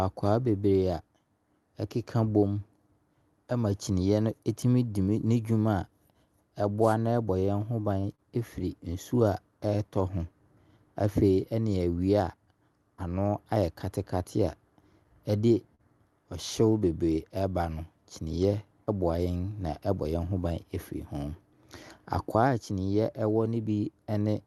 akwaa bebree a ɛkeka bom ɛma kyinieɛ no ɛtumi di ne dwuma a ɛboa na abɔ yɛn ho ban afiri nsuo a ɛtɔ ho afei, ɛne awia a ano ayɛ katekate a ɛde ɔhyew bebree aba no kyinieɛ ɛboa yɛn, na ɛbɔ yɛn ho ban ɛfiri ho. Akwaa kyinieɛ ɛwɔ no bi ne